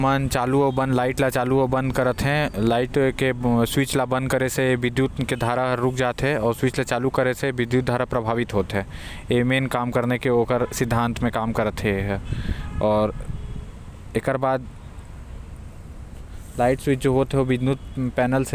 लाइट ल बन्द आऊ चालू करे म काम आएल। जब स्विच ल बंद करब तो विद्युत के प्रवाह भी बंद हो जाहि आऊ जब चालू करब तो प्रवाह भी